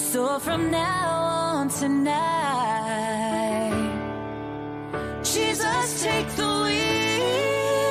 So from now on tonight, Jesus, take the